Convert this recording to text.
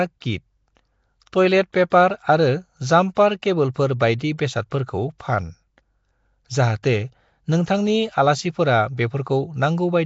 kit, toilet paper आरो जाम्पार केबोलफोर बायदि बेसादफोरखौ फान, जाहाथे नोंथांनि आलासिफोरा बेफोरखौ नांगौ